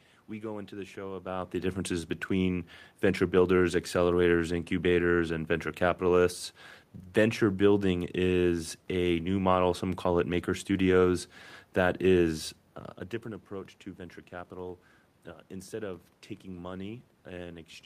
We go into the show about the differences between venture builders, accelerators, incubators, and venture capitalists. Venture building is a new model, some call it maker studios, that is uh, a different approach to venture capital uh, instead of taking money and exchanging